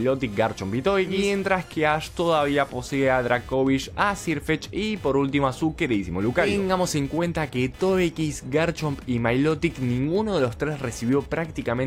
Milotic, Garchomp y Toy. mientras que Ash todavía posee a Dracovish, a Sirfetch y por último a su queridísimo Lucario. Tengamos en cuenta que x Garchomp y Milotic, ninguno de los tres recibió prácticamente